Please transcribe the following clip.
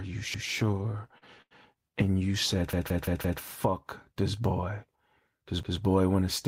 you sure? And you said, Fuck this boy. This boy want to steal